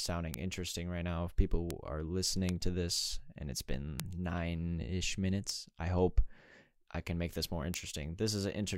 sounding interesting right now. If people are listening to this and it's been 9ish minutes, I hope I can make this more interesting. This is an